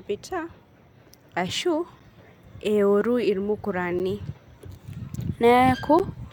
ashu oeru irmukurani ,neeku